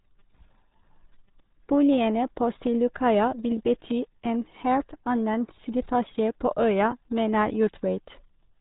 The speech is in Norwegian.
Boligene på Silokaia vil bety en helt annen slitasje på øya, mener Jortveit.